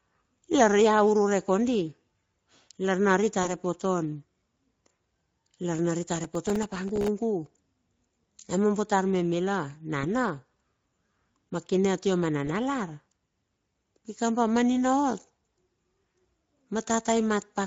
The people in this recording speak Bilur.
lar ia ururek kondi, lar narit are poton, larnarit are poton ap gugu, a mombo tar me mila nana, ma kine atia ma nanalar, pikaba manina ot. Ma tata imat pa